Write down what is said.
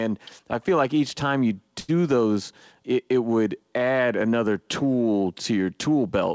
and I feel like each time you do those, it, it would add another tool to your tool belt.